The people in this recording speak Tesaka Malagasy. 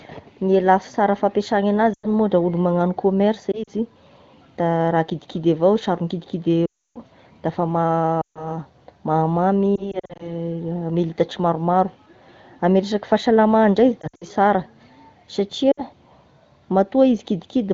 Ny lafisaran'ny fampiasagny anazy zagny moa da ohatry olo magnano commerce izy, da raha kidikidy avao sarony kidikidy da efa ma- mahamamy ame litatry maromaro. Amy resaky fahasalama ndray izy da sy sara satria matoa izy kidikidy